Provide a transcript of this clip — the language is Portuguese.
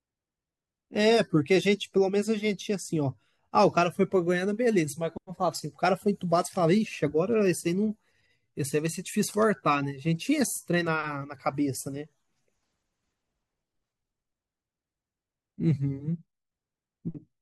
É, porque a gente, pelo menos a gente tinha assim, ó. Ah, o cara foi pra Goiânia, beleza. Mas como eu falava assim, o cara foi entubado, você falava, ixi, agora esse aí não Esse aí vai ser difícil voltar, né? A gente tinha esse trem na, na cabeça, né? Uhum.